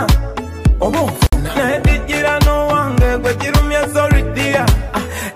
oba onfuna naye bijirano wange gwe kirumyaza oridiya ah.